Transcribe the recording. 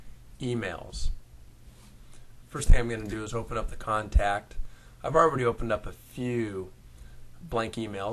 emails. First thing I'm going to do is open up the contact. I've already opened up a few blank emails,